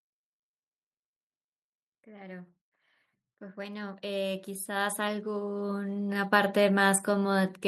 Claro. Pues bueno, eh, quizás alguna parte más como que